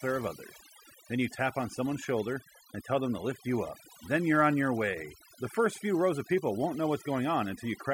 of others. Then you tap on someone's shoulder and tell them to lift you up. Then you're on your way. The first few rows of people won't know what's going on until you crash